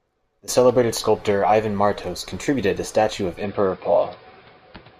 The celebrated sculptor Ivan Martos contributed a statue of Emperor Paul.